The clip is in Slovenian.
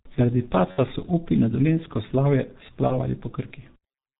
Zaradi padca so upi na dolenjsko slavje splavali po Krki.